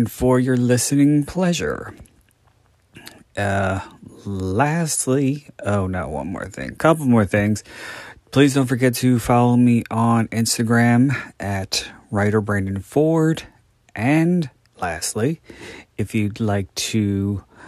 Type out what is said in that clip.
for your listening pleasure. Uh, lastly, oh no, one more thing, couple more things. Please don't forget to follow me on Instagram at writer Brandon Ford. And lastly, if you'd like to